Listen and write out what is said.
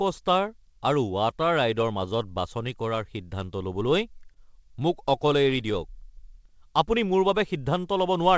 Roller coaster আৰু water ৰাইডৰ মাজত বাছনি কৰাৰ সিদ্ধান্ত ল’বলৈ মোক অকলে এৰি দিয়ক, আপুনি মোৰ বাবে সিদ্ধান্ত ল'ব নোৱাৰে।